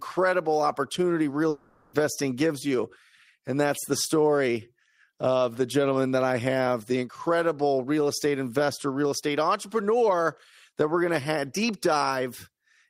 incredible opportunity real investing gives you. And that's the story of the gentleman that I have, the incredible real estate investor, real estate entrepreneur that we're going to ha- deep dive